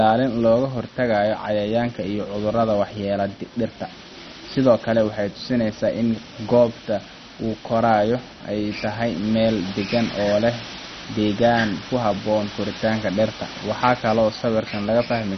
ilaalin looga hortagayo cayayaanka iyo cudurrada waxyeelleeya dhirta. Sidoo kale waxay tusinaysaa in goobta uu ku korayo ay tahay meel deggan oo leh deegaanka ku habboon koritaanka dhirta. Waxaa kaloo sawirkan laga fahmi